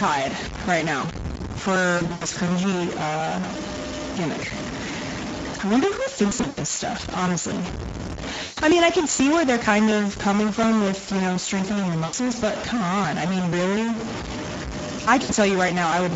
tied right now for most cringy uh, gimmick. I wonder who thinks of this stuff, honestly. I mean, I can see where they're kind of coming from with, you know, strengthening your muscles, but come on. I mean, really? I can tell you right now, I would